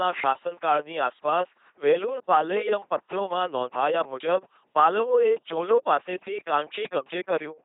શાસનકાળની આસપાસ વેલુરપાલૈયમ પત્રોમાં નોંધાયા મુજબ પાલવોએ ચોલો પાસેથી કાંચી કબજે કર્યું.